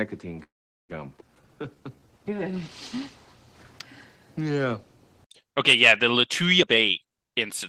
nicotine gum. Good. Yeah. Okay, yeah, the Lituya Bay